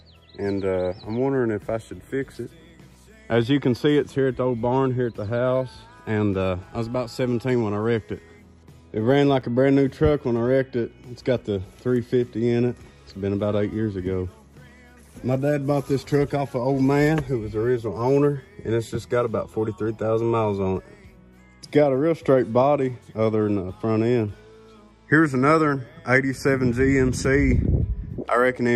and uh, I'm wondering if I should fix it. As you can see, it's here at the old barn here at the house and uh, I was about 17 when I wrecked it. It ran like a brand new truck when I wrecked it. It's got the 350 in it. It's been about eight years ago. My dad bought this truck off an old man who was the original owner and it's just got about 43,000 miles on it. It's got a real straight body other than the front end. Here's another 87 GMC. I reckon